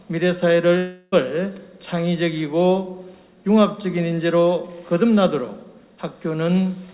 미래 사회를 이끌 창의적이고 융합적인 인재로 거듭나도록 학교는